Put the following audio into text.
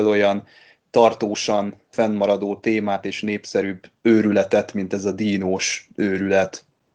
olyan tartósan fennmaradó témát és népszerűbb őrületet, mint ez a dínós őrület.